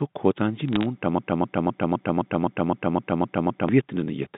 بہٕ كھوژان زِ میون ٹماٹر گِلوِتھ نِنہٕ یِتھ